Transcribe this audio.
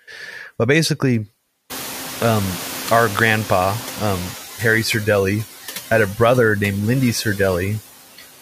But basically, um, our grandpa, um, Harry Serdelli. had a brother named Lindy Serdelli.